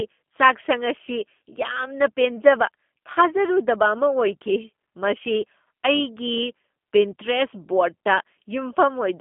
ꯆꯥꯛꯁꯪ ꯑꯁꯤ ꯌꯥꯝꯅ ꯄꯦꯟꯖꯕ ꯊꯥꯖꯔꯨꯗꯕ ꯑꯃ ꯑꯣꯏꯈꯤ, ꯃꯁꯤ ꯑꯩꯒꯤ ꯄꯤꯟꯇꯦꯔꯦꯁꯠ ꯕꯣꯔꯗꯇ ꯌꯨꯝꯐꯝ ꯑꯣꯏꯗꯨꯅ